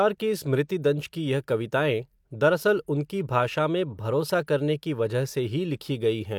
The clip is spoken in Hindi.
की स्मृति दंश की यह कविताएँ, दरअसल, उनकी भाषा में, भरोसा करने की वजह से ही, लिखी गयी